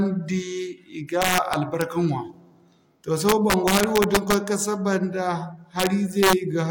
i ga albarka ɲwa. Toh sohõ bangu hari wo da ni koy ka saba nda harize, i ga